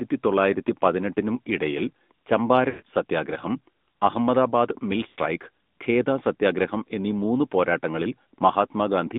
തൊള്ളായിരത്തി പതിനെട്ടിനും ഇടയിൽ ചമ്പാരൻ സത്യാഗ്രഹം, അഹമ്മദാബാദ് മിൽ സ്ട്രൈക്ക്, ഖേദ സത്യാഗ്രഹം എന്നീ മൂന്ന് പോരാട്ടങ്ങളിൽ മഹാത്മാഗാന്ധി